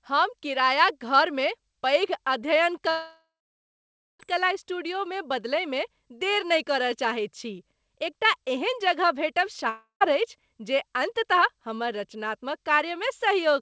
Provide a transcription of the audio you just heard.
हम किरायाक घरमे पैघ अध्ययनकक्षकेँ कला स्टूडियोमे बदलयमे देर नहि करय चाहैत छी। एकटा एहन जगह भेटब अछि जे अंततः हमर रचनात्मक कार्यमे सहयोग